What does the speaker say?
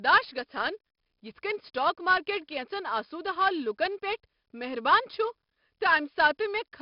برداشت گژھان یتھ كٔنۍ سٹاک مارکیٹ كینژن آسودٕ حال لوٗکن یٹھ مہربان چھ تہٕ امہ ساتہٕ مےٚ